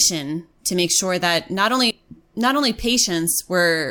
mission to make sure that not only, not only patients were